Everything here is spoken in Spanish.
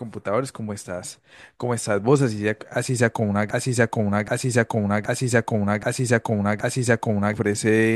computadores como estas, como estas vos, así sea, así sea con una ofrece